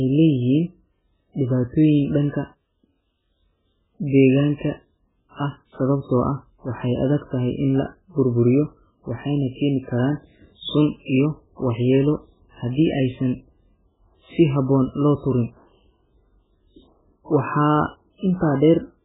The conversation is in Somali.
leeyihiin dibatoyin danka deeganka ah sababta oo ah waay adag tahay in la burburiyo waxeeyna keeni karaan sun iyo wax yeelo hadii aay san si haboon loo tuurin, waxaa inta deer